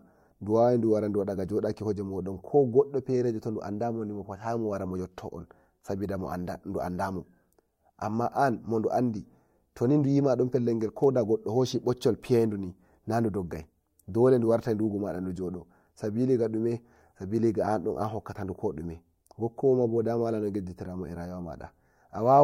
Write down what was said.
du wawai du wadaga jodaki hoje modon ko goddo fere todu andamoni mofotayi mowara moyotto on sabid ndu andamo amma an modu andi toni duyima eh fellel gel ka goddo Hoshi boccol fiyayi duni du fotayi du doggai ndu wurtai hoje mada sabida dume sabida an haka tadu ko dume gokkwoma ba walana gejjitir tadum eh rayuwa a a wawa